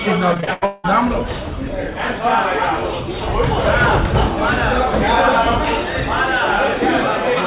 zit nou dus